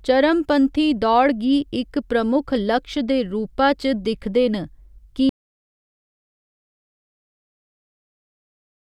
चरमपंथी दौड़ गी इक प्रमुक्ख लक्ष दे रूपा च दिखदे न, की